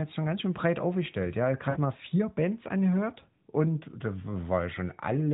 jetzt schon ganz schön breit aufgestellt. Ja, gerade mal vier Bands angehört und da war schon alles